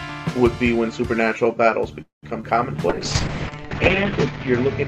would be when supernatural battles become commonplace. And if you're looking